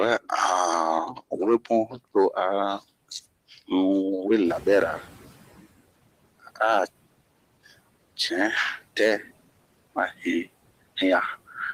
a we bunh ,ah nwe labɛnra ,a cɛn tɛɛ ma hinn,